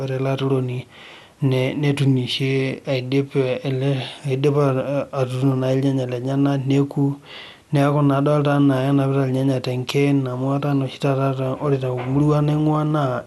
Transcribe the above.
ore ele aturoni netunishe eidipa atuuno naaji ilnyanya lenyenak neeku. Neaku naa adolita enaa kenapita ilnyanya tekeen amu etaa naa oshi taata ore itau temurua naingua naa